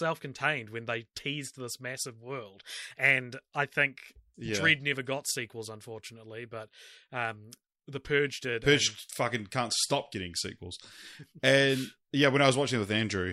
self-contained when they teased this massive world and i think yeah. Dredd never got sequels unfortunately but um the purge did purge and- fucking can't stop getting sequels and yeah when i was watching it with andrew